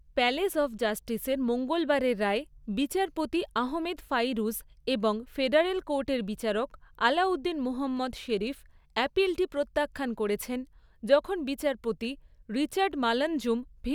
palace of জাস্টিসের মঙ্গলবারের রায়ে, বিচারপতি আহমেদ ফাইরুজ এবং ফেডারেল কোর্টের বিচারক আলাউদ্দিন মোহম্মদ শেরিফ অ্যাপিলটি প্রত্যাখ্যান করেছেন, যখন বিচারপতি রিচার্ড মালাঞ্জুম